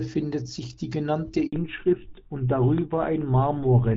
findet sich die genannte Inschrift und darüber ein Marmorrelief.